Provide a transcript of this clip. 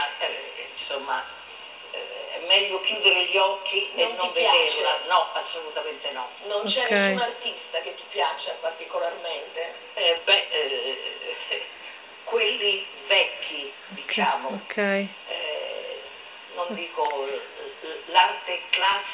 eh, insomma, eh, è meglio chiudere gli occhi non e non vederla. No, assolutamente no. Non c'è nessun artista che ti piaccia particolarmente? Eh, beh, eh, quelli vecchi diciamo, okay. eh, non dico l'arte classica,